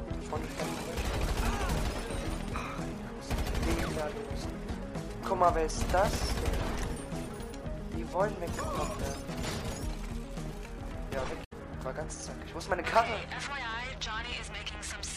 mal, wer ist das? Die wollen weggekommen werden. Ja, weg hier. War ganz zack. Ich muss meine Karre.